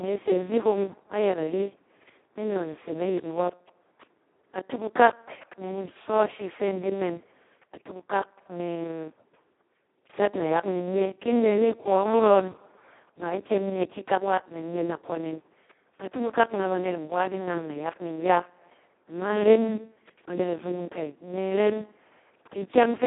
imi se azihom ayɛt ari, inon se nayɛt iwɔp, atukak in sɔ ashi fe in di men, atukak ni in tsɛt nayak ni nyes, ki in ne ni kɔ in rɔng, ba in kyem in nye ikikak bá. ni in men akɔng in, atukak ne banet angwa di nang nayak ni in ya. ama in ren, banet azumung ke, ni ren ikyɛng